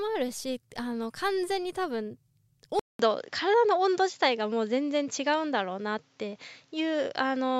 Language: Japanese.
あるしあの完全に多分温度体の温度自体がもう全然違うんだろうなっていうあ